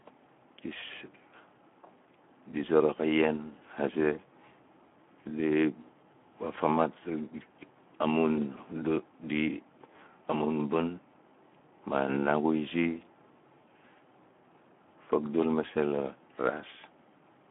di sarak a ian, aze, di waa fa maat a mun a mun bun man naagu izi fagdul masei la raas.